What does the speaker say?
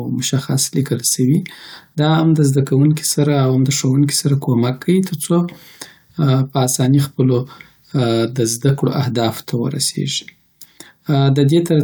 مشخص لیکل سوی یی داهم د زده کونکی سره او هم دښوونکی سره کومک کیی ترڅو په اسانی خپلو د زده کړو اهدافوته ورسیږی ددی